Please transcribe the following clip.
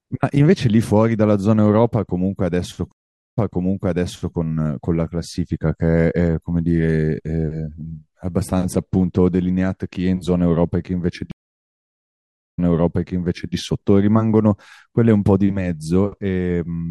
Ma invece lì fuori dalla zona Europa, comunque adesso con, con la classifica che è, eh, come dire, eh, abbastanza appunto delineata chi è in zona Europa e chi invece di sotto, rimangono quelle un po' di mezzo. E,